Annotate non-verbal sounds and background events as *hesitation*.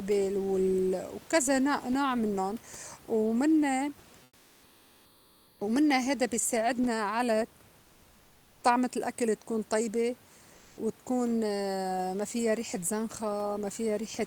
وال- كذا نوع- نوع منُّن ومِنّا- *noise* ومِنّا هيدا بي ساعدنا على طعمة الأكل تكون طيبة وتكون *hesitation* ما فيّا ريحة زنخة، ما فيّا ريحة